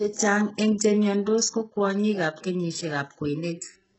Chechang' eng' chemiondos ko kwonyik ab kenyisiek ab kwenet